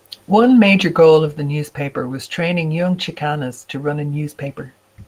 One major goal of the newspaper was training young Chicanas to run a newspaper.